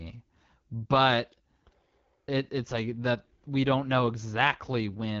but it, it's like that we don't know exactly